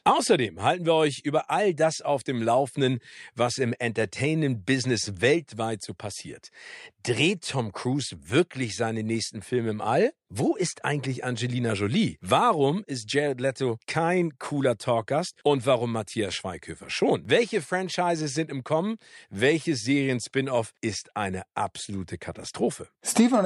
Außerdem halten wir euch über all das auf dem Laufenden, was im Entertainment-Business weltweit so passiert. Dreht Tom Cruise wirklich seine nächsten Filme im All? Wo ist eigentlich Angelina Jolie? Warum ist Jared Leto kein cooler Talkgast? Und warum Matthias Schweighöfer schon? Welche Franchises sind im Kommen? Welches Serien-Spin-Off ist eine absolute Katastrophe? Steven und